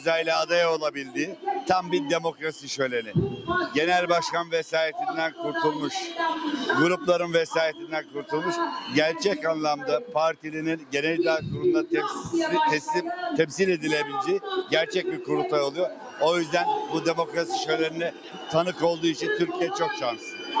imza ile aday olabildiği Tam bir demokrasi şöleni. Genel başkan vesayetinden kurtulmuş. Grupların vesayetinden kurtulmuş. Gerçek anlamda partilinin genel idare kurulunda temsil, teslim, temsil edilebileceği gerçek bir kurultay oluyor. O yüzden bu demokrasi şölenine tanık olduğu için Türkiye çok şanslı.